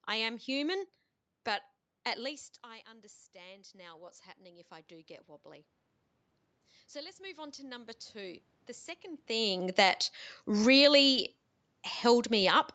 I am human, but at least I understand now what's happening if I do get wobbly. So let's move on to number two the second thing that really held me up and